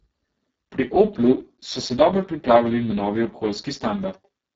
Pri Oplu so se dobro pripravili na novi okoljski standard.